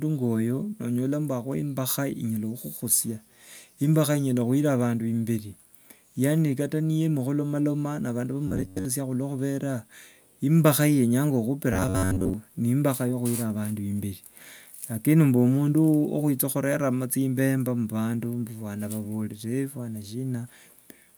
ngo oyo olanyola mbu akhuwa imbakha onyala khukhusia, imbakha inyalala- khuira abandu imberi. Yaani kata niyema khulomaloma na abandu bamrecheresia, khulokhubera imbakha iyenyanga okhupira bandu ni imbakha yo- oyira abandu imberi. Lakini mbu mundu wokhwicha khurera chimbemba mu bandu, fwana baborere fwana shina,